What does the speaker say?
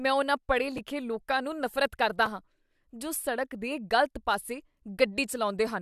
ਮੈਂ ਉਹਨਾਂ ਪਡ਼੍ਹੇ ਲਿਖੇ ਲੋਕਾਂ ਨੂੰ ਨਫ਼ਰਤ ਕਰਦਾ ਹਾਂ ਜੋ ਸਡ਼ਕ ਦੇ ਗਲਤ ਪਾਸੇ ਗੱਡੀ ਚੱਲਾਉਂਦੇ ਹਨ